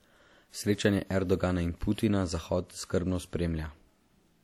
Srečanje Erdogana in Putina Zahod skrbno spremlja.